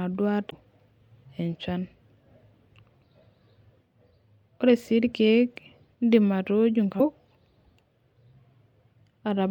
inaduo enchan ore sii irkeek iindim atooju nkabobok